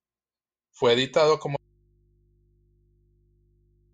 Fue editado como